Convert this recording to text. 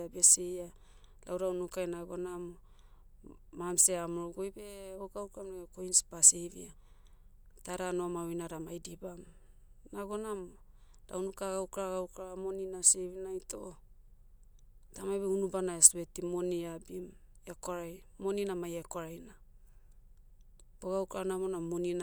abi esieia, lauda unukai nago namo. Mams seh eamaorog oibe, o gaukam neh coins ba seivia. Tada no maurina da mai dibam. Nago namo. Da unuka gaukara gaukara moni na save nait o, taumai beh unubana swetim moni eabim. Hekwarai, moni na mai hekwaraina. Bo gaukara namonam monina